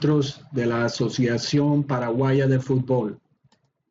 Árbitros de la Asociación Paraguaya de Fútbol.